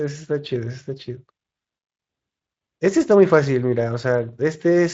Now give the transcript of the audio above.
ese está chido, ese está chido. Este está muy fácil, mira, o sea, este es